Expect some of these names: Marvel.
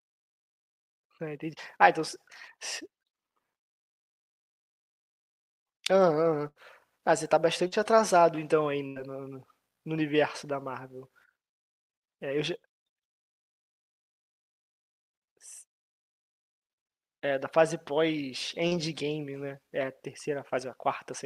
Ah, entendi. Ah, então. se- se- Ah, ah, ah. Ah, você tá bastante atrasado então ainda no, no- no universo da Marvel. É, eu já- é, da fase pós-Endgame, né? É a terceira fase, a quarta, sei